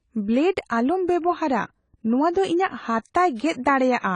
Blade ᱟᱞᱚᱢ ᱵᱮᱵᱚᱦᱟᱨᱼᱟ ᱾ ᱱᱚᱣᱟ ᱫᱚ ᱤᱧᱟᱜ ᱦᱟᱨᱛᱟᱭ ᱜᱮᱫ ᱫᱟᱲᱮᱭᱟᱜᱼᱟ